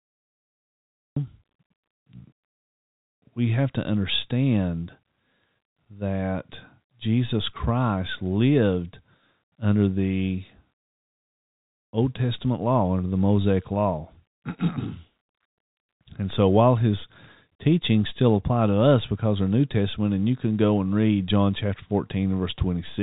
we have to understand that Jesus Christ lived under the Old Testament law, under the Mosaic law. and so while his teachings still apply to us because they're New Testament, and you can go and read John chapter 14 verse 26,